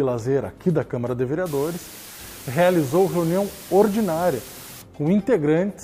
Lazer aqui da Câmara de Vereadores realizou reunião ordinária com integrantes